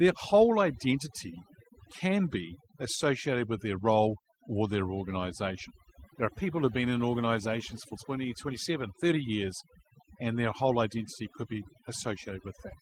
their whole identity can be associated with their role or their organization. There are people who've been in organizations for 20, 27, 30 years, and their whole identity could be associated with that.